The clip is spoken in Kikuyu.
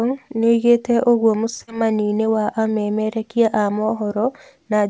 nĩoigĩte ũguo mũcemanio-inĩ wa amemerekia a mohoro na